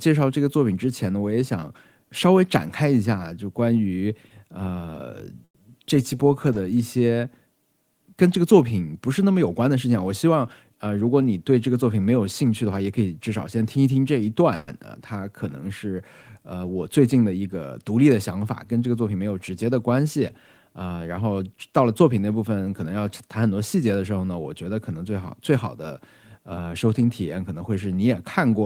介绍这个作品之前呢，我也想稍微展开一下，就关于呃这期播客的一些跟这个作品不是那么有关的事情。我希望。呃，如果你对这个作品没有兴趣的话，也可以至少先听一听这一段啊。它可能是，呃，我最近的一个独立的想法，跟这个作品没有直接的关系啊。然后到了作品那部分，可能要谈很多细节的时候呢，我觉得可能最好最好的呃收听体验，可能会是你也看过